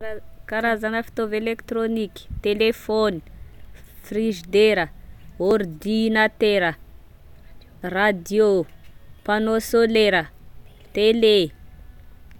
Karaza- karazana fitaova elektrôniky: telephone, frizidera, ordinatera, radio, panneau solera, télé